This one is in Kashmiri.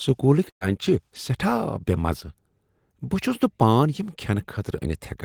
سکوُلٕکۍ لنچ چھ سیٹھاہ بےٚ مزٕ ، بہٕ چُھس نہٕ پان یِم كھینہٕ خٲطرٕ أنِتھ ہیكان